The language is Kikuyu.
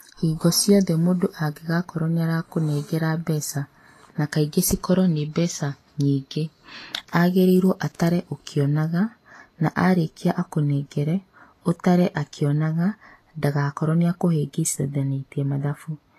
Hingo ciothe mũndũ angĩkorwo nĩ arakũnengera mbeca, na kaingĩ cikorwo nĩ mbeca nyingĩ, agĩrĩirwo atare ũkĩonaga, na arĩkia akũnengere ũtare akionaga ndagakorwo nĩ akũhĩngĩcithanĩtie mathabu,